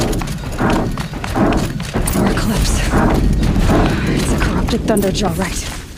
jaw. Right.